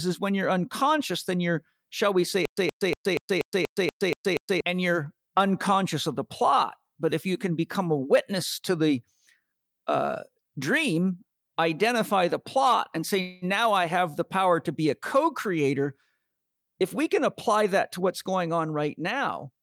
is when you're unconscious, then you're, shall we say, and you're unconscious of the plot. But if you can become a witness to the uh, dream, identify the plot and say, now I have the power to be a co creator. If we can apply that to what's going on right now,